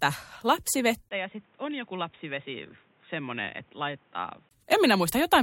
sitä lapsivettä ja sitten on joku lapsivesi semmoinen, että laittaa en minä muista, jotain